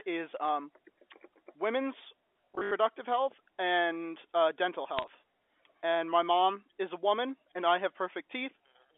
is um, women's reproductive health and uh, dental health. And my mom is a woman, and I have perfect teeth,